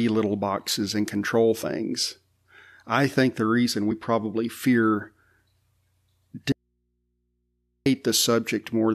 little boxes and control things, I think the reason we probably fear hate the subject more